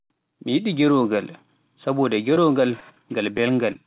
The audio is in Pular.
Mi yiɗi geroogal saboda geroogal ngal belngal